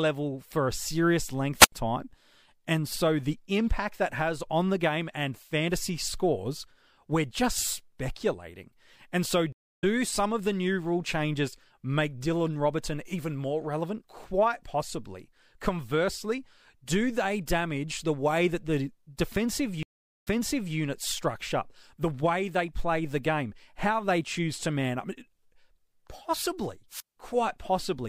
level for a serious length time. And so the impact that has on the game and fantasy scores, we're just speculating. And so, do some of the new rule changes make Dylan Roberton even more relevant? Quite possibly. Conversely, do they damage the way that the defensive unit's structure, the way they play the game, how they choose to man up? Possibly. Quite possibly.